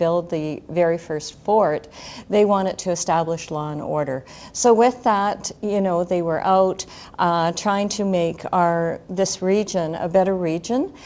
build the very first fort, they wanted to establish law and order. So with that, you know, they were out uh, trying to make our this region a better region.